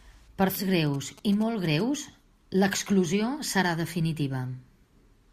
Per greus i molt greus l'exclusió, serà definitiva.